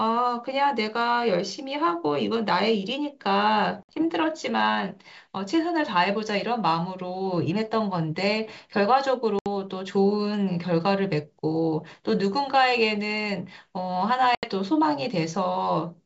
아 그냥 내가 열심히 하고 이건 나의 일이니까 힘들었지만 어, 최선을 다해보자 이런 마음으로 임했던 건데 결과적으로 또 좋은 결과를 맺고 또 누군가에게는 어, 하나의 또 소망이 돼서